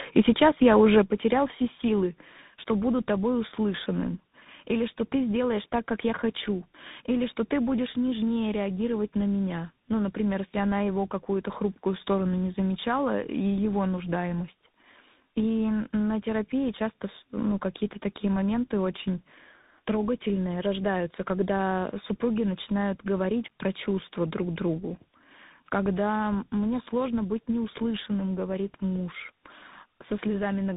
и сейчас я уже потерял все силы, что буду тобой услышанным, или что ты сделаешь так, как я хочу, или что ты будешь нежнее реагировать на меня. Ну, например, если она его какую-то хрупкую сторону не замечала и его нуждаемость. И на терапии часто ну, какие-то такие моменты очень трогательные рождаются, когда супруги начинают говорить про чувства друг другу когда мне сложно быть неуслышанным, говорит муж, со слезами на